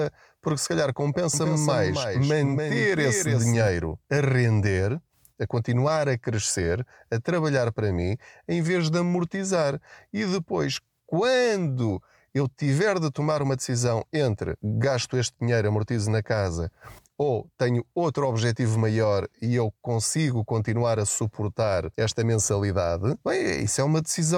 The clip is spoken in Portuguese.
porque se calhar compensa-me mais manter esse dinheiro a render a continuar a crescer, a trabalhar para mim, em vez de amortizar. E depois, quando eu tiver de tomar uma decisão entre gasto este dinheiro, amortizo na casa ou tenho outro objetivo maior e eu consigo continuar a suportar esta mensalidade, bem, isso é uma decisão.